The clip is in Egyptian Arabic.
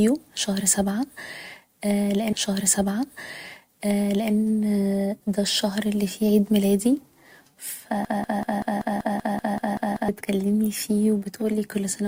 شهر سبعة لان ده الشهر اللي فيه عيد ميلادي ف أنا بتكلمني فيه و بتقولي كل سنة